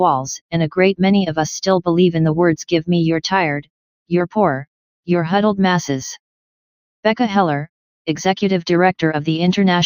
walls, and a great many of us still believe in the words give me your tired, your poor, your huddled masses. Becca Heller, Executive Director of the International